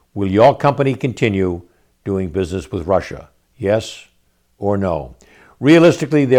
Will your company continue doing business with Russia? Yes or no? Realistically, there